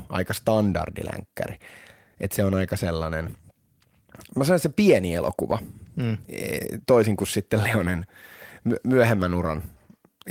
aika standardilänkkäri. Että se on aika sellainen, mä sanoin se pieni elokuva, mm. E, toisin kuin sitten Leonen – myöhemmän uran